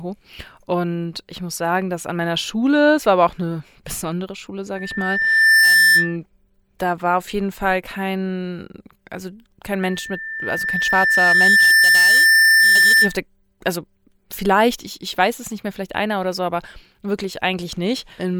und ich muss sagen, dass an meiner Schule, es war aber auch eine besondere Schule, sage ich mal, ähm, da war auf jeden Fall kein, also kein Mensch mit, also kein schwarzer Mensch dabei. Mhm. Also wirklich auf der, also vielleicht, ich, ich weiß es nicht mehr, vielleicht einer oder so, aber wirklich eigentlich nicht. In